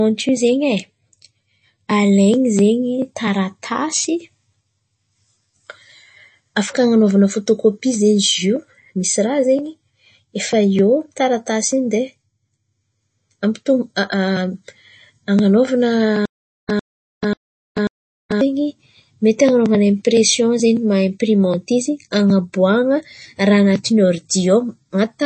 io zen̈y ai alain̈y zen̈y taratasy afaka an̈anaovana fôtôkopi zen̈y zio, misy raha zen̈y efa eo taratasy in̈y dia, ampitombo an̈anaovana zen̈y mety an̈anaovana impresian zen̈y maha imprimanty izy an̈aboana raha an̈atin̈y ordi ao an̈aty